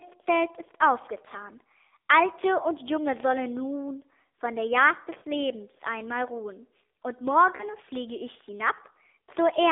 Himmelszelt ist aufgetan. Alte und Junge sollen nun von der Jagd des Lebens einmal ruhen. Und morgen fliege ich hinab zur